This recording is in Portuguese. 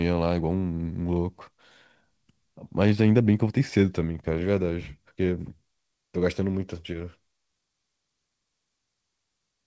manhã lá, igual um um louco. Mas ainda bem que eu voltei cedo também, cara, de verdade. Porque tô gastando muito dinheiro.